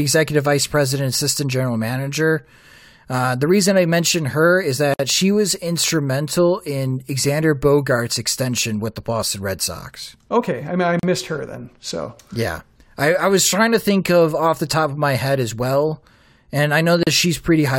executive vice president, assistant general manager. Uh, the reason I mention her is that she was instrumental in Xander Bogaerts' extension with the Boston Red Sox. Okay, I mean I missed her then. So yeah, I, I was trying to think of off the top of my head as well, and I know that she's pretty high